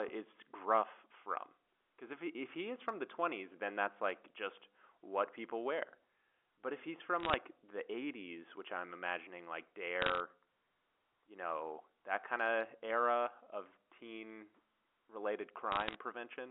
is Gruff from? Because if he, if he is from the 20s, then that's like just what people wear. But if he's from like the 80s, which I'm imagining like Dare, you know, that kind of era of teen related crime prevention,